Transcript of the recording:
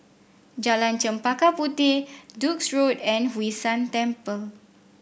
Jalan Chempaka Puteh Duke's Road and Hwee San Temple